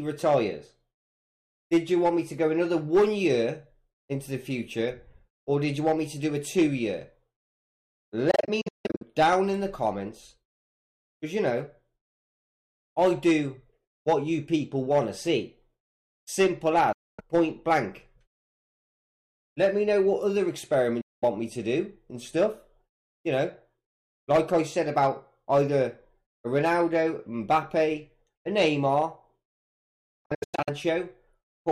retires. Did you want me to go another one year into the future, or did you want me to do a two year? let me know down in the comments because you know I do what you people want to see. Simple as point blank. Let me know what other experiments want me to do and stuff. You know, like I said about either Ronaldo, Mbappe, a Neymar, and a Sancho. Put